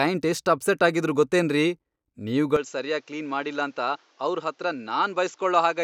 client ಎಷ್ಟ್ upset ಆಗಿದ್ರು ಗೊತ್ತೇನ್ರಿ.. ನೀವ್ಗಳ್ ಸರ್ಯಾಗ್ ಕ್ಲೀನ್ ಮಾಡಿಲ್ಲಾಂತ ಅವ್ರ್ ಹತ್ರ ನಾನ್ ಬೈಸ್ಕೊಳೋ